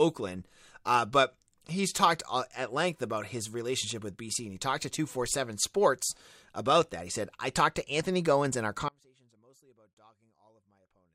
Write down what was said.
Oakland. Uh, but he's talked uh, at length about his relationship with BC, and he talked to 247 Sports about that. He said, I talked to Anthony Goins, and our conversations opponents,